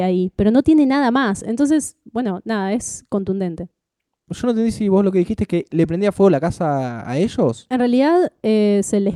ahí, pero no tiene nada más. Entonces, bueno, nada, es contundente. Yo no entendí si vos lo que dijiste es que le prendía fuego la casa a ellos. En realidad eh, se le